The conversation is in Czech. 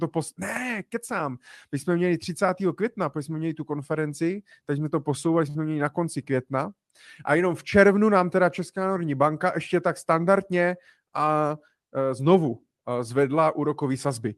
to pos... Ne, kecám. My jsme měli 30. května, protože jsme měli tu konferenci, takže jsme to posouvali, jsme měli na konci května. A jenom v červnu nám teda Česká národní banka ještě tak standardně a e, znovu Eh, zvedla úrokové sazby.